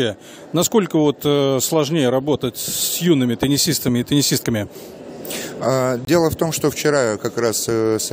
Насколько вот сложнее работать с юными теннисистами и теннисистками? А, дело в том, что вчера как раз э, с